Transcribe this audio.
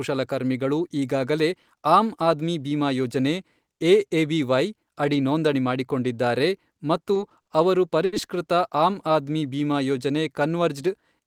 ಕರಕುಶಲಕರ್ಮಿಗಳು, ಈಗಾಗಲೇ ಆಮ್ ಆದ್ಮಿ ಬಿಮಾ ಯೋಜನೆ, ಎಎಬಿವೈ ಅಡಿ ನೋಂದಣಿ ಮಾಡಿಕೊಂಡಿದ್ದಾರೆ ಮತ್ತು ಅವರು ಪರಿಷ್ಕೃತ ಆಮ್ ಆದ್ಮಿ ಬಿಮಾ ಯೋಜನೆ ಕನ್ವರ್ಜಡ್